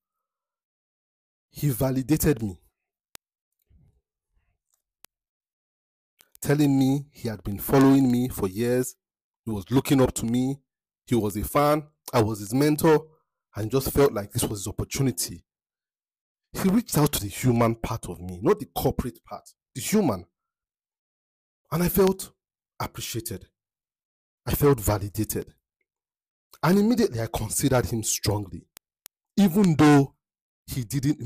he validated me. telling me he had been following me for years. He was looking up to me. He was a fan. I was his mentor and just felt like this was his opportunity. He reached out to the human part of me, not the corporate part, the human. And I felt appreciated. I felt validated. And immediately I considered him strongly, even though he didn't